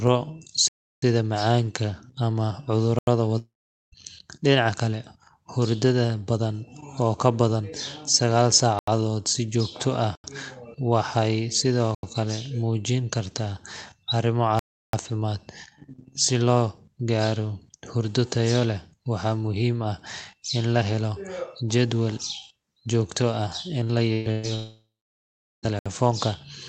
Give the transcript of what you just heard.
sida macaanka ama cudurrada Dhinaca kale, hurdada badan oo ka badan 9 saacadood si joogto ah waxay sidoo kale muujin kartaa arrimo caafimaad. Si loo gaaro hurdo tayo leh, waxaa muhiim ah in la helo jadwal joogto ah, in la yareeyo telefoonka